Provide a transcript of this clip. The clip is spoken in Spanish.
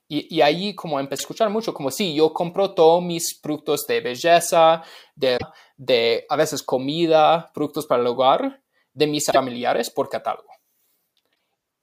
y, ahí como empecé escuchar mucho, como si yo compro todos mis productos de belleza, de de a veces comida, productos para el hogar, de mis familiares por catálogo.